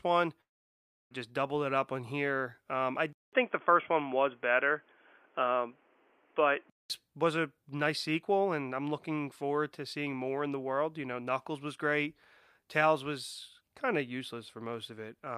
one, just doubled it up on here. Um, I did think the first one was better, um, but this was a nice sequel, and I'm looking forward to seeing more in the world. You know, Knuckles was great, Tails was kind of useless for most of it, um,